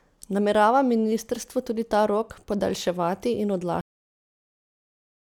Namerava ministrstvo tudi ta rok podaljševati in odlašati